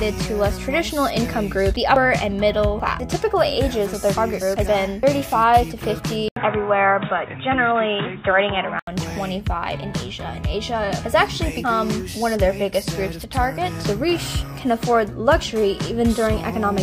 to less traditional income groups, the upper and middle class. The typical ages of their target group has been 35 to 50 everywhere, but generally starting at around 25 in Asia. And Asia has actually become one of their biggest groups to target. The rich can afford luxury even during economic